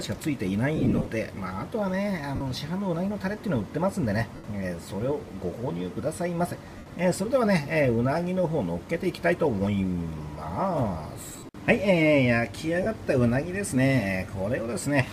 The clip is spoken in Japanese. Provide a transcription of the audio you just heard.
いしかついていないので、まあ、あとはね、あの市販のうなぎのタレっていうのを売ってますんでね、えー、それをご購入くださいませ。えー、それではね、えー、うなぎの方乗っけていきたいと思います。はい、えー、焼き上がったうなぎですね。これをですね、